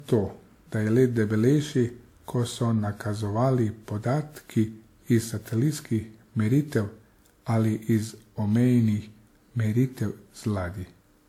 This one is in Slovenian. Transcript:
to, da je led debelejši, kot so nakazovali podatki iz satelitskih meritev ali iz omejenih meritev z ladij.